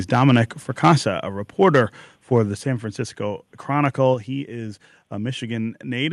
Dominic Fracassa, a reporter for the San Francisco Chronicle. He is a Michigan native.